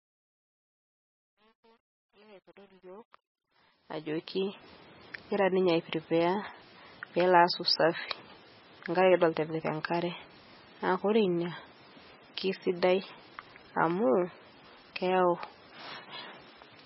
duake. Neaku egira aitodol iyiok ajoki egira ninye ai prepare peelo aas usafi. Kidolita epikita enkare. Naa ore ina kisidai amu, keyau